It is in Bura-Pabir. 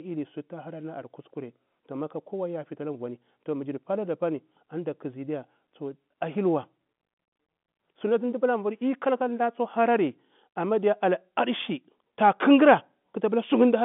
apani sutu ta hara a kuskure ka kowa yafetu ala vuni halada apani mu da ɗazi sutu mda pila kal- kal ta tsuktu harari amma diya al- arshi ta ƙangira kata pila suyinni mda